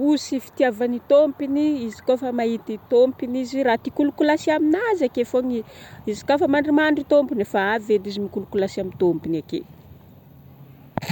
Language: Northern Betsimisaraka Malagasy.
bosy fitiavany tômpony, izy kôa fa mahity tômpiny izy ra ty kolakolasy aminajy akeo fôgna i,izy kôa fa mandrimandry i tômpiny efa avy edy izy mikolakolasy amin'ny tômpiny akeo